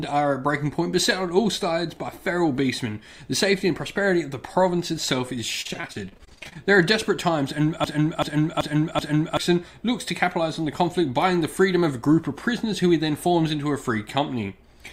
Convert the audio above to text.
are at breaking point, beset on all sides by feral beastmen. The safety and prosperity of the province itself is shattered. There are desperate times, and a Ericsson looks to capitalize on the conflict, buying the freedom of a group of prisoners who he then forms into a free company.